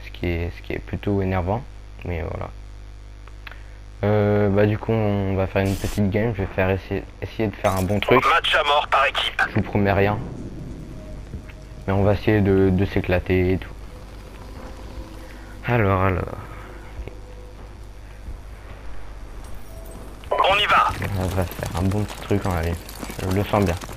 Ce qui est, ce qui est plutôt énervant. Mais voilà. Euh, bah du coup on va faire une petite game, je vais faire essayer, de faire un bon truc. Match à mort par équipe. Je vous promets rien. Mais on va essayer de, s'éclater et tout. Alors alors. On y va On va faire un bon petit truc en hein, vie. Je le sens bien.